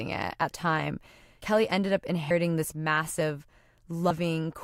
it at time, Kelly ended up inheriting this massive, loving